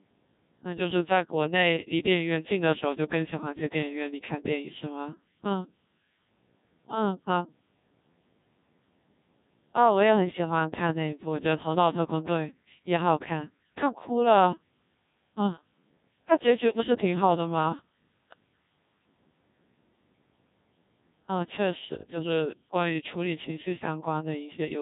那就是在国内离电影院近的时候，就更喜欢去电影院里看电影，是吗？嗯嗯，好。啊、我也很喜欢看那一部，我觉得《头脑特工队》也好看，看哭了啊。它结局不是挺好的吗？嗯，确实，就是关于处理情绪相关的一些有